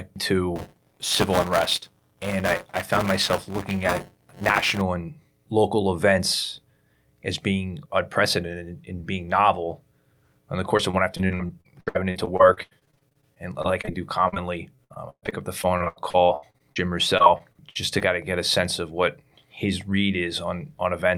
to civil unrest. And I, I found myself looking at national and local events as being unprecedented and being novel. On the course of one afternoon, I'm driving into work, and like I do commonly, um, I pick up the phone and I'll call Jim Roussel just to kind of get a sense of what his read is on on events,